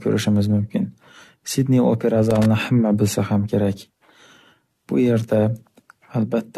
ko’rishimiz mumkin. Sidney opera zalini hamma bilsa ham kerak. Bu yerda albatta